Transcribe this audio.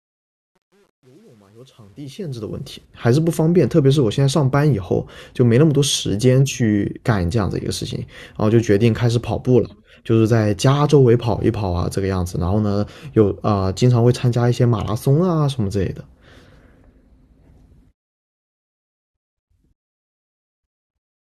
呃因为因为游泳嘛有场地限制的问题，还是不方便，特别是我现在上班以后就没那么多时间去干这样的一个事情。然后就决定开始跑步了，就是在家周围跑一跑啊，这个样子。然后呢，有啊、呃经常会参加一些马拉松啊什么之类的。